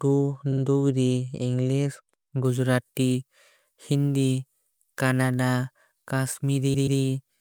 dogri english gujarati hindi kannada kashmiri